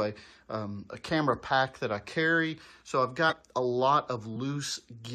um, a camera pack that I carry. So I've got a lot of loose